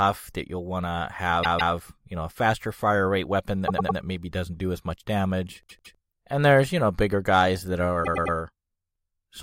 tough that you'll want to have, you know, a faster fire rate weapon that maybe doesn't do as much damage. And there's, you know, bigger guys that are sort